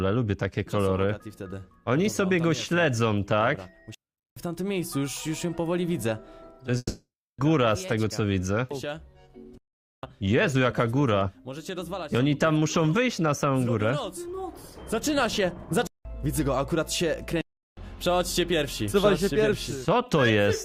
lubię takie kolory. Oni sobie go śledzą, tak? tak? W tamtym miejscu, już, już ją powoli widzę. To jest góra z tego co widzę. Jezu, jaka góra. Możecie rozwalać. I oni tam muszą wyjść na samą górę. Zaczyna się! Widzę go, akurat się kręci. Przechodźcie pierwsi. Przechodźcie pierwsi. Co to jest?